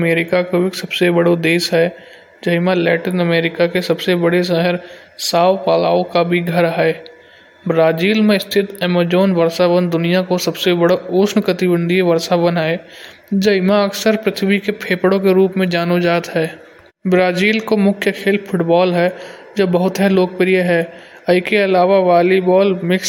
अमेरिका का सबसे बड़ा देश है। जे माई लेटिन अमेरिका के सबसे बड़े शहर सवापालव का भी घर है। ब्राज़ील में स्थित अमाजन वर्षावन। दुनिया को सबसे बड़ा उष्ण कटिबंधीय वर्षा बन है। जै माई अक्सर पृथ्वी के फेफड़ों के रूप में जानो जात है। ब्राज़ील का मुख्य खेल फुटबॉल है जो बहुत है लोकप्रिय है। ये के अलावा वॉलीबॉल, मिक्स